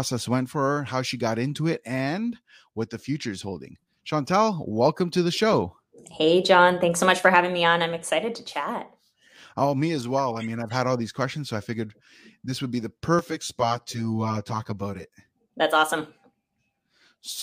process went for her, how she got into it, and what the future is holding. Chantal, welcome to the show. Hey, John. Thanks so much for having me on. I'm excited to chat. Oh, me as well. I mean, I've had all these questions, so I figured this would be the perfect spot to uh, talk about it. That's awesome.